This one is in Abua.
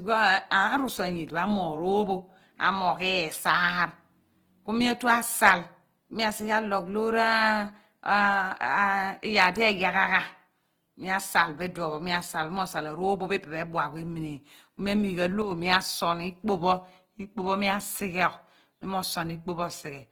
aruju aniyidipho amogh ropho amogh isaar ku mi atu asal mi sighe alogh loor iiyar di eyaghagha mi asal bo iduopho mi aal mi ro sal aropho phi ipe pho ebuaghu emineen mi amigh loor mi asun ikpopho ikpopho mi asighiogh mi mo sun ikopho osighiogh